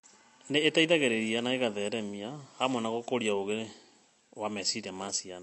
Nĩ ĩteithagĩrĩria na ĩgatheema/gũkũria ũgĩ wa meciria ma ciana.